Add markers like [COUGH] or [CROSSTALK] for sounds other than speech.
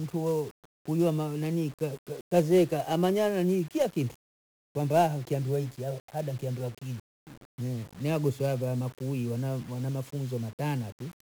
wantue kuya mmninii [HESITATION] ka- kazeeka amang'an'a ni kila kitu kwamba hawa kiambiwa hiki au haba kiambiwa kile [HESITATION] ne agosweavyo amakuyi wana mafunzo matana tu,